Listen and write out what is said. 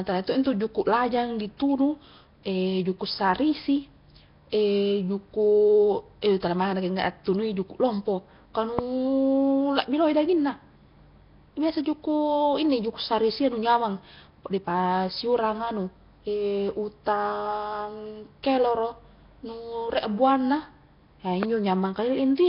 talia to intu juku' lajang, di tunu' juku' sarisi, juku' nu tala mainga nakke attunui juku' lompo, ka nu lakbi lohe daging na, biasa juku' inni, juku' sarisia nu nyamang, di pasi urang anu, utang keloro, nu riek a buang na, injo nyamang kalli intu